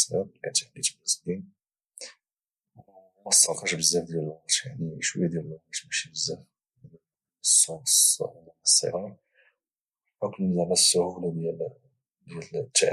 صغير يعني ملي كانت عندي ثمان سنين يعني شويه ديال الوقت ماشي بزاف يعني في الصغر بحكم السهوله ديال